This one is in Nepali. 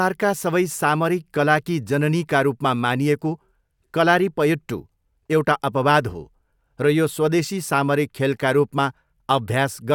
सबै सामरिक कलाकी जननी' का रूपमा मानिएको कलारिपयट्टु एउटा अपवाद हो र यो स्वदेशी सामरिक खेलका रूपमा अभ्यास